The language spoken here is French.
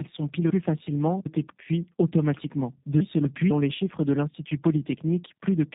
ils sont pilotés plus facilement, puis automatiquement. Depuis, selon les chiffres de l'Institut Polytechnique, plus de